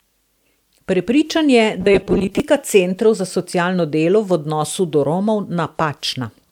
Prepričan je, da je politika centrov za socialno delo v odnosu do Romov napačna.